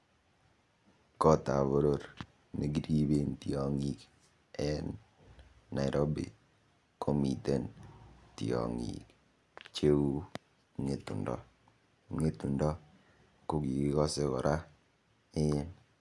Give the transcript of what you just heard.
kot ap boror nekiriben tiong'ik en Nairobi komiten tiong'ik cheu ng'etung'do, ng'etung'do ko kikikose kora eng